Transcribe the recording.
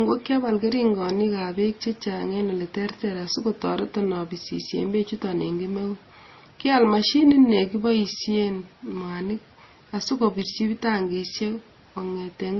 kobiset ( ropta, keringet)?